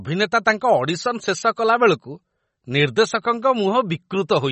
ଅଭିନେତା ତାଙ୍କ ଅଡିସନ୍ ଶେଷ କଲାବେଳକୁ ନିର୍ଦ୍ଦେଶକଙ୍କ ମୁହଁ ବିକୃତ